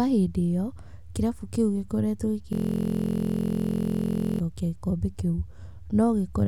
hĩndĩ ĩyo, kĩrabu kĩu gĩkoretwo gĩkĩgeria gũcokia gĩkombe kĩu , no gĩkoretwo